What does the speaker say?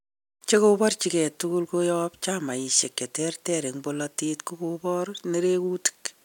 Chekoborchike tugul koyob chamaishek cheterter eng bolotet kokobor nerekutik.